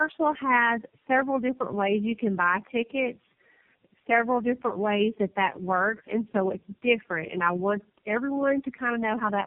has several different ways you can buy tickets, several different ways that that works, and so it's different. And I want everyone to kind of know how that